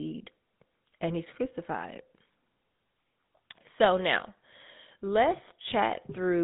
and he's crucified. So now, let's chat through